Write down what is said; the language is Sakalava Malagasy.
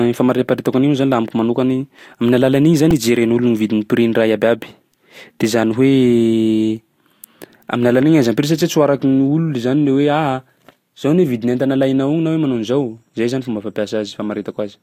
Ny famariparitako an'igny zany laha amiko manokany, amin'ny alalan'igny zany ijeren'olona ny vidin'ny prix-n'ny raha iabiaby. De zany hoe amin'ny alalan'igny ahaiza ny prix satsia tsy ho araky gny olo zany le hoe aaa zao ne vindin'entana alainao io na hoe manao an'izao. Zay zany fomba fampiasa azy, famaritako azy.